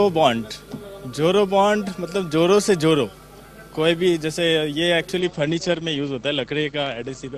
bond जोरो bond मतलब जोरो से जोरो कोई भी जैसे ये एक्चुअली फर्नीचर में यूज़ होता है लकड़ी का एडेसिव